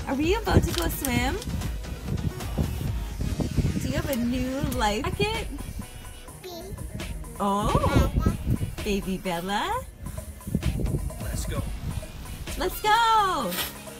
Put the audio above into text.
Are we about to go swim? you have a new life jacket? Baby. Oh. Bella. Baby Bella. Let's go. Let's go.